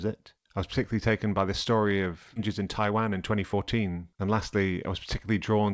it. I was particularly taken by the story of changes in Taiwan in 2014, and lastly, I was particularly drawn